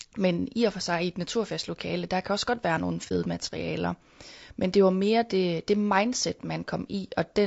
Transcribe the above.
men i og for sig i et naturfagslokale, der kan også godt være nogle fede materialer. Men det var mere det, det mindset, man kom i, og den